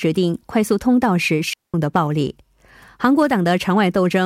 指定快速通道时使用的暴力。韩国党的场外斗争